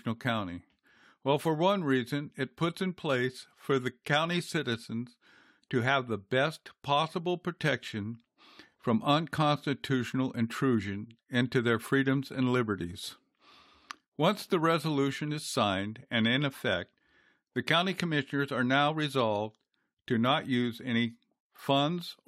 county? Well, for one reason, it puts in place for the county citizens to have the best possible protection from unconstitutional intrusion into their freedoms and liberties. Once the resolution is signed and in effect, the county commissioners are now resolved to not use any funds